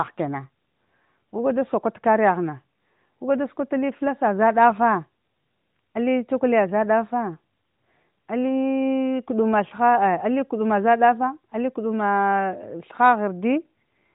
bagh kena guka da sakwa kariya ghna gu ka da səkwa ali flasa za dafa, ali tsakwaliya za dafa, aliii kuɗuma sləha ah ali kuɗuma za dafa ali kuɗuma sləha ghərdi,